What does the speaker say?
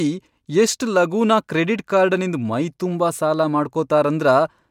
ಎಷ್ಟ್ ಲಗೂನ ಕ್ರೆಡಿಟ್ ಕಾರ್ಡನಿಂದ್ ಮೈತುಂಬಾ ಸಾಲಮಾಡ್ಕೊತಾರಂದ್ರ